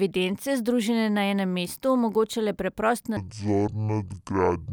evidence, združene na enem mestu, omogočale preprost nadzor nad